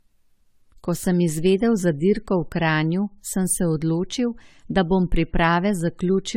Ko sem izvedel za dirko v Kranju, sem se odločil, da bom priprave zaključil